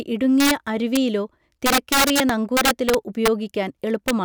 ഇടുങ്ങിയ അരുവിയിലോ തിരക്കേറിയ നങ്കൂരത്തിലോ ഉപയോഗിക്കാൻ എളുപ്പമാണ്.